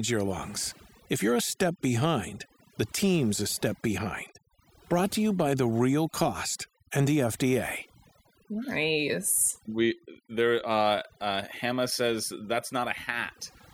your lungs. If you're a step behind, the team's a step behind. Brought to you by The Real Cost and the FDA. Nice. We there uh uh Hama says that's not a hat.